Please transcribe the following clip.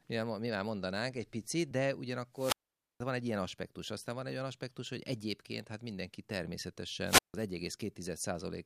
mi már mondanánk egy picit, de ugyanakkor van egy ilyen aspektus. Aztán van egy olyan aspektus, hogy egyébként hát mindenki természetesen 1,2%-os